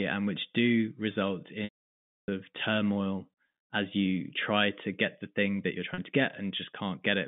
and which do result in of turmoil as you try to get the thing that you're trying to get and just can't get it